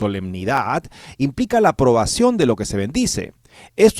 solemnidad, implica la aprobación de lo que se bendice. Esto